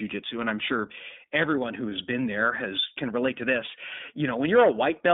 jujitsu, and I'm sure everyone who has been there has can relate to this. You know, when you're a white